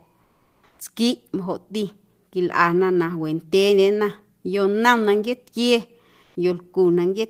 tsquiꞌ majoꞌti quilꞌana na wendyeendyena yonom na nquieetquie, yolcu na